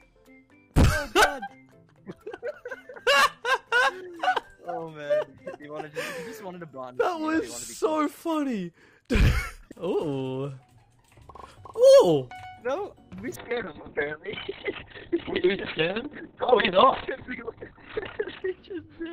Oh god. oh man, he wanted to, he just wanted to bond. That was yeah, so cool. funny. oh. Oh. No, we scared him apparently. we we scared him? Oh, he's off. he just